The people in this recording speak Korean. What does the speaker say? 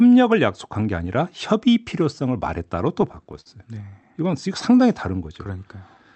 협력을 약속한 게 아니라 협의 필요성을 말했다로 또 바꿨어요. 네. 이건 상당히 다른 거죠. 그러니까요.